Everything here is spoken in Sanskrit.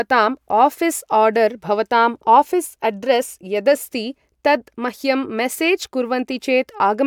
भवतां ओऴिस् ओर्डर् भवतां ओऴीस् अड्रेस् यदस्ति तद् मह्यं मेसेज् कुर्वन्ति चेत्